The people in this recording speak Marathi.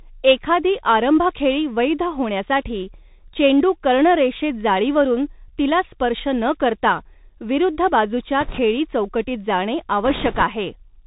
एखादी आरंभखेळी वैध होण्यासाठी, चेंडू कर्णरेषेत जाळीवरून तिला स्पर्श न करता विरुद्ध बाजूच्या खेळी चौकटीत जाणे आवश्यक आहे.